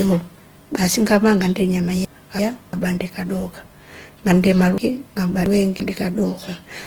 ho baasi ngamaa ngannde nyama iya ngabandika dooka, ngannde maru eengi ngabandika dooka,